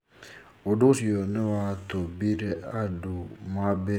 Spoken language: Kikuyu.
Ũndũ ũcio nĩ watũmire andũ mambĩrĩrie